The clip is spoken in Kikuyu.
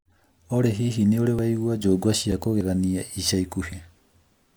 Olly hihi nĩ ũrĩ waigua njũng'wa cia kũgegania ica ikuhĩ